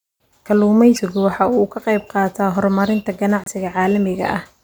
Kalluumaysigu waxa uu ka qayb qaataa horumarinta ganacsiga caalamiga ah.